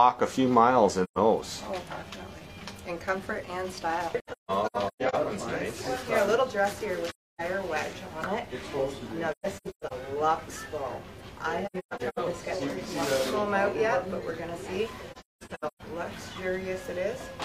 a few miles in those. Oh, in comfort and style. Your oh, yeah, that one's nice. You're a little dressier with higher wedge on it. Now this is the Lux Bowl. I have not tried this yet. we out yet, but we're going to see just how luxurious it is.